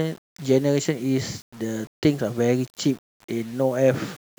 generation is the things are very cheap they no have